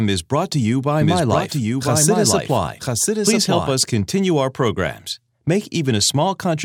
is brought to you by My Life, Chassidus Applied. Please help us continue our programs. Make even a small